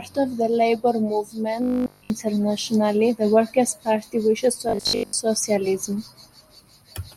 Part of the labor movement internationally, the Workers' Party wishes to achieve socialism.